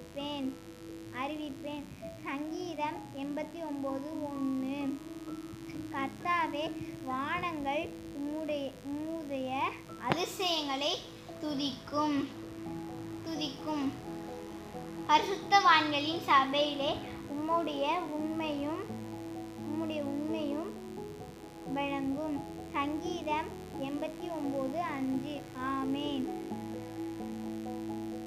அறிவிப்பேன் அறிவிப்பேன் சங்கீதம் எண்பத்தி ஒம்பது ஒன்று கர்த்தாவே வானங்கள் உம்முடைய உம்முடைய அதிசயங்களை துதிக்கும் துதிக்கும் பரிசுத்த வான்களின் சபையிலே உம்முடைய உண்மையும் உம்முடைய உண்மையும் வழங்கும் சங்கீதம் எண்பத்தி ஒம்பது அஞ்சு ஆமேன்